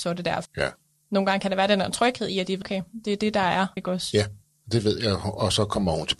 så er det derfor. Ja. Nogle gange kan det være den her tryghed i, at de okay, det er det, der er, ikke også? Ja, det ved jeg, og så kommer hun